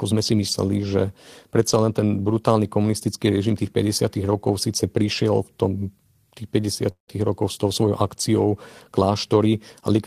sme si mysleli, že predsa len ten brutálny komunistický režim tých 50. rokov síce prišiel v tom tých 50. rokov s tou svojou akciou kláštory a